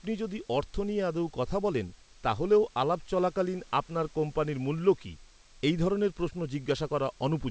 আপনি যদি অর্থ নিয়ে আদৌ কথা বলেন, তাহলেও আলাপ চলাকালীন "আপনার কোম্পানির মূল্য কি?", এই ধরনের প্রশ্ন জিজ্ঞাসা করা অনুপযুক্ত।